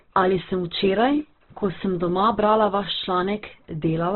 Ali sem včeraj, ko sem doma brala vaš članek, delala?